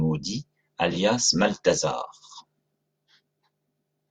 maudit, alias Maltazard.